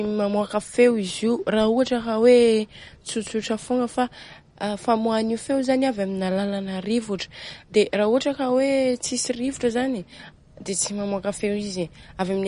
mamôka feo izy io raha ohatra ka hoe tsotsotra fogna fa famohan'io feo zany an avy amin'ny alalana rivotra, dia raha ohatra ka hoe tsisy rivotra zany dia tsy mamoaka feo izy, avy amin'ny